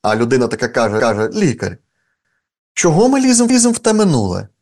А людина така каже: Лікар, чого ми ліземо в те минуле?